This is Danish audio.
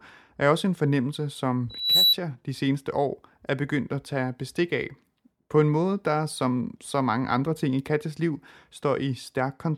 er også en fornemmelse, som Katja de seneste år er begyndt at tage bestik af. På en måde, der som så mange andre ting i Katjas liv, står i stærk